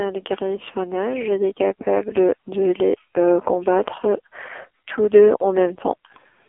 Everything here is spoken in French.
Malgré son âge, il est capable de les combattre tous deux en même temps.